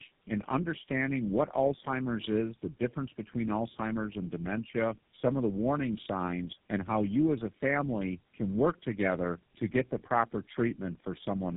in understanding what Alzheimer's is, the difference between Alzheimer's and dementia, some of the warning signs, and how you as a family can work together to get the proper treatment for someone